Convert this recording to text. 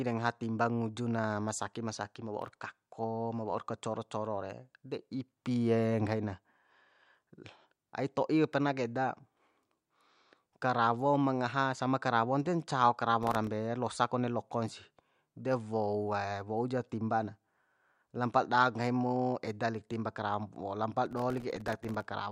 de ngaha timba nguju na masakimasaki ma waur kako ma waur kacoro coro re de ipie nggahi na ai to'i pernak eda karawo ma ngaha sama karawon de ncao karawo rambe losa kone lokon si de woue wou ja timba na lampal dak nggahi mu eda lik timba karawo lampal do wali eda timba karawo